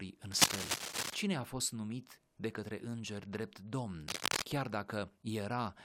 în stele? Cine a fost numit de către îngeri drept domn, chiar dacă era